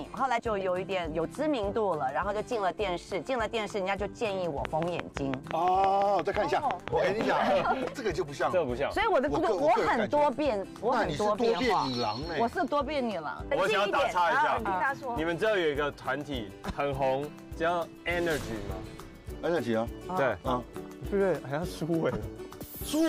影，后来就有一点有知名度了，然后就进了电视，进了电视，人家就建议我缝眼睛。哦，再看一下，我跟你讲，这个就不像，这个不像。所以我的这个我很多变，我很多变。那变女郎哎，我是多变女郎。我想要打岔一下，听他说，你们知道有一个团体很红叫 Energy 吗？Energy 啊，对啊，对不对？好要输尾。朱